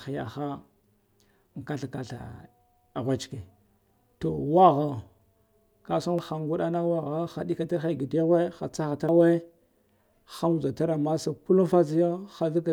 hiya ha ankatha katha wacheka toh wakha kason han gudunan wakha hedikan haigata hatsaha tardi hawe du tara massa kalka falsiya